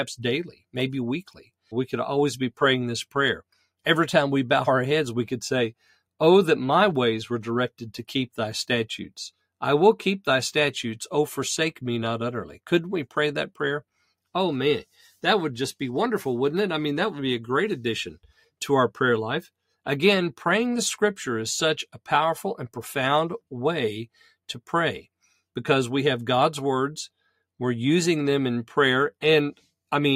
daily, maybe weekly. We could always be praying this prayer. Every time we bow our heads, we could say, O oh, that my ways were directed to keep thy statutes. I will keep thy statutes. O oh, forsake me not utterly. Couldn't we pray that prayer? Oh, man, that would just be wonderful, wouldn't it? I mean, that would be a great addition to our prayer life. Again, praying the scripture is such a powerful and profound way to pray because we have God's words, we're using them in prayer. And I